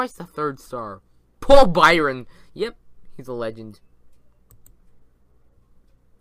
priced the third star? Paul Byron. Yep, he's a legend.